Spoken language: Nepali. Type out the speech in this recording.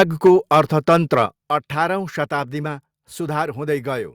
प्रागको अर्थतन्त्र अठाह्रौँ शताब्दीमा सुधार हुँदै गयो।